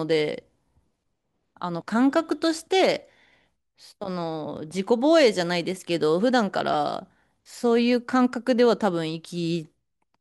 で、あの、感覚として、その、自己防衛じゃないですけど、普段からそういう感覚では多分生き、